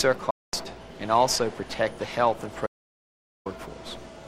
our cost and also protect the health and workforce.